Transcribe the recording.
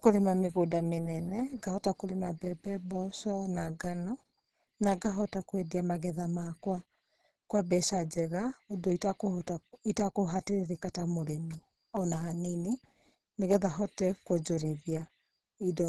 Nĩkũrĩma mĩgũnda mĩnene, ngahota kũrima mbembe, mboco na ngano, na ngahota kwendia magetha makwa kwa mbeca njega ũndũ itakũhota, itakũhatĩrĩrĩka ta mũrĩmi ona hanini, nĩgetha hote kwonjorithia indo